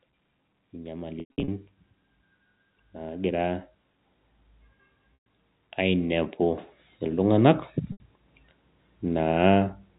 inyamalitin nagira ainepu iltunganak naa